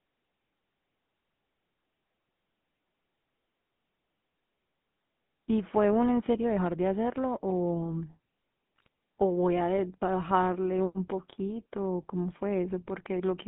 ¿Y fue un en serio dejar de hacerlo o...? o voy a de- bajarle un poquito, ¿cómo fue eso? Porque lo que